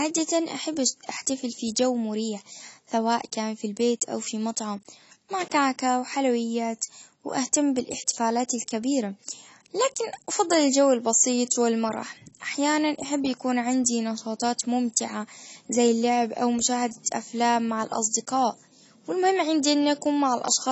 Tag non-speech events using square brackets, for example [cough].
عادة احب [hesitation] احتفل في جو مريح. سواء كان في البيت او في مطعم. مع كعكة وحلويات. واهتم بالاحتفالات الكبيرة. لكن افضل الجو البسيط والمرح احيانا أحب يكون عندي نشاطات ممتعة زي اللعب او مشاهدة افلام مع الاصدقاء والمهم عندي اني اكون مع الاشخاص